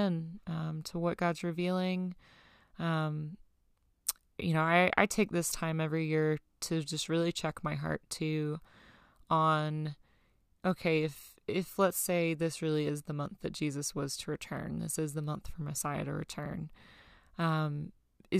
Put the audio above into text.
in um, to what God's revealing. Um, you know, I, I take this time every year to just really check my heart too on okay, if if let's say this really is the month that Jesus was to return, this is the month for Messiah to return. Um, is